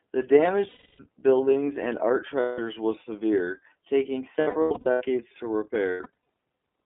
The damage to buildings and art treasures was severe, taking several decades to repair.